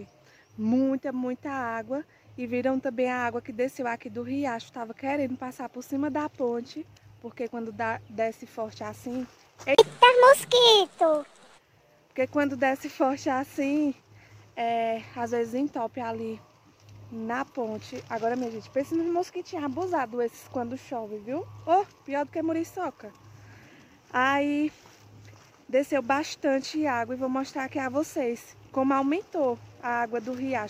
Muita, muita água. E viram também a água que desceu aqui do riacho. Tava querendo passar por cima da ponte, porque quando dá, desce forte assim... Eita, mosquito! Porque quando desce forte assim, é, às vezes entope ali na ponte. Agora, minha gente, pensa nos mosquitinhos abusados esses quando chove, viu? Oh, pior do que muriçoca. Aí desceu bastante água e vou mostrar aqui a vocês como aumentou a água do riacho.